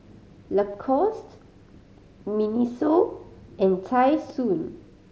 Lacoste MINISO and Tai Sun